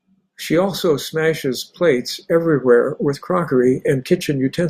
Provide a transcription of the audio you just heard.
She also smashes plates everywhere with crockery and kitchen